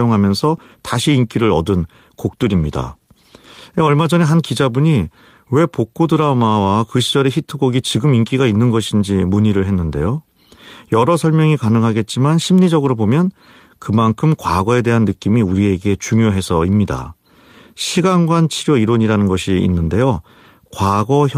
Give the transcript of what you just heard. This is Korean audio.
사용하면서 다시 인기를 얻은 곡들입니다. 예, 얼마 전에 한 기자분이 왜 복고 드라마와 그 시절의 히트곡이 지금 인기가 있는 것인지 문의를 했는데요. 여러 설명이 가능하겠지만 심리적으로 보면 그만큼 과거에 대한 느낌이 우리에게 중요해서입니다. 시간관 치료 이론이라는 것이 있는데요. 과거,